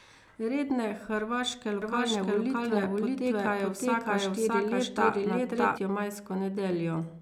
Redne hrvaške lokalne volitve potekajo vsaka štiri leta na tretjo majsko nedeljo.